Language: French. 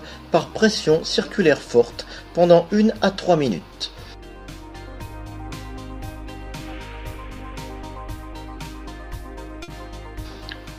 par pression circulaire forte pendant 1 à 3 minutes.